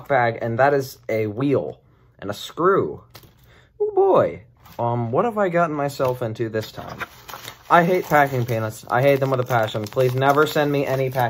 bag, and that is a wheel and a screw. Oh, boy. Um, what have I gotten myself into this time? I hate packing peanuts. I hate them with a passion. Please never send me any packing